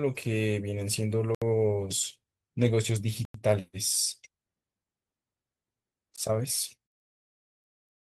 lo que vienen siendo los negocios digitales, ¿sabes?